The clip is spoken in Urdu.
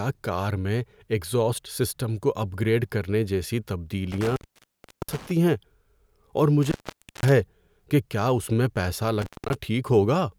کار میں ایگزاسٹ سسٹم کو اپ گریڈ کرنے جیسی تبدیلیاں سکتی ہیں اور مجھے ہے کہ کیا اس میں پیسہ لگانا ٹھیک ہوگا۔